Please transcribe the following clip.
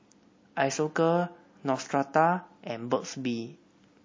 Isocal Neostrata and Burt's Bee